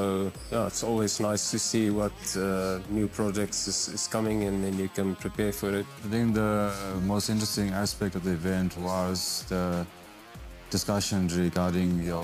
yeah, it's always nice to see what uh, new projects is, is, coming and then you can prepare for it. I think the most interesting aspect of the event was the discussion regarding your